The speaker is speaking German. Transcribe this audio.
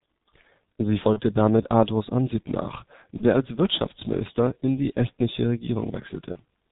Sie folgte damit Andrus Ansip nach, der als Wirtschaftsminister in die estnische Regierung wechselte.